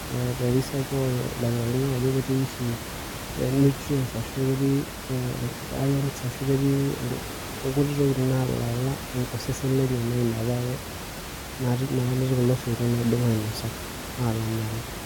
te research oldakitarini ketii oshi nutrients ashu ketii ions ashu ketii nkulie tokiting natala osesen lenye na ina pa ke natii kulo soitok naidim ainosa atanyaal.